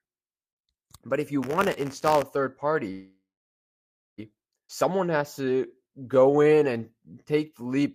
But if you want to install a third party, someone has to go in and take the leap